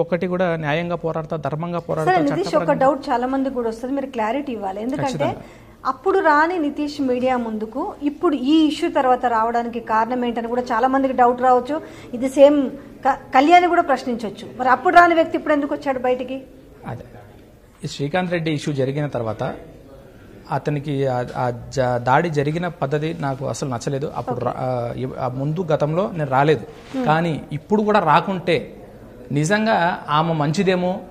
ఒక్కటి కూడా న్యాయంగా పోరాడతా ధర్మంగా పోరాడతా ఒక డౌట్ చాలా మంది కూడా వస్తుంది మీరు క్లారిటీ ఇవ్వాలి ఎందుకంటే అప్పుడు రాని నితీష్ మీడియా ముందుకు ఇప్పుడు ఈ ఇష్యూ తర్వాత రావడానికి కారణం ఏంటని కూడా చాలా మందికి డౌట్ రావచ్చు ఇది సేమ్ కళ్యాణ్ కూడా ప్రశ్నించవచ్చు మరి అప్పుడు రాని వ్యక్తి ఇప్పుడు ఎందుకు వచ్చాడు బయటికి అదే శ్రీకాంత్ రెడ్డి ఇష్యూ జరిగిన తర్వాత అతనికి దాడి జరిగిన పద్ధతి నాకు అసలు నచ్చలేదు అప్పుడు ముందు గతంలో నేను రాలేదు కానీ ఇప్పుడు కూడా రాకుంటే నిజంగా ఆమె మంచిదేమో